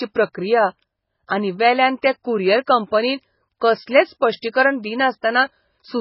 प्रक्रिया. आनी वेल्यान ते कुरियर कंपनीन कसलेंच स्पश्टीकरण दिनासतना